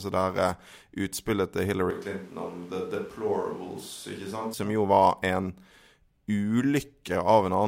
altså der eh, utspillet til Hillary Clinton om the deplorables, ikke sant, som jo var en ulykke av en annen